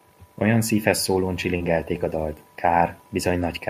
Olyan szívhez szólón csilingelték a dalt: Kár, bizony nagy